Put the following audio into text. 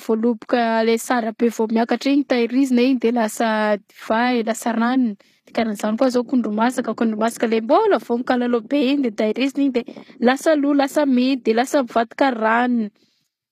vaoloboka le sara be vao miakatra igny tahirizina igny de lasa divay, lasa ranony de karah zagny koa zao akondro masaka le mbôla vao mkalôlô be igny de tahirizina igny de lasa loa lasa midy de lasa mivadika ragnony;